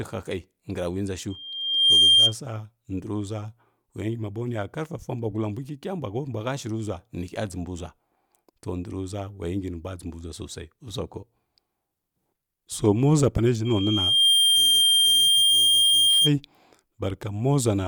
hahəghə nkəra wi dʒo shw to həʒəra sa ntərə n zula wa yə ngi ma bo nə ya karfapa mbwa gulla mbw kikia mbwa ha mbanə shirən ʒwa nə hya dʒəmbəu ʒua to ndərən ʒwo wa ya ngi nə mbwa dʒəmbə ʒwa sosai usako, to ma ʒwa panə ʒhəna nwə na wa wa nafa kkallo ʒwa sosai barka mo zlwa na